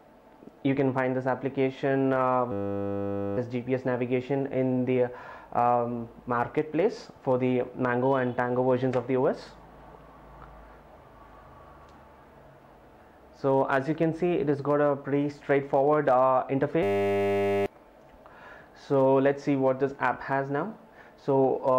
You can find this application uh, with is GPS Navigation in the um, marketplace for the Mango and Tango versions of the OS. so as you can see it has got a pretty straightforward uh, interface so let's see what this app has now so